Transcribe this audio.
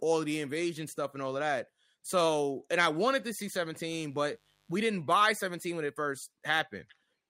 all the invasion stuff and all of that. So, and I wanted to see 17, but we didn't buy 17 when it first happened.